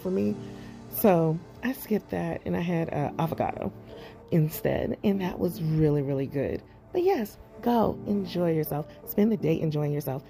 for me. So I skipped that and I had uh, avocado instead. And that was really, really good. But yes, go enjoy yourself. Spend the day enjoying yourself.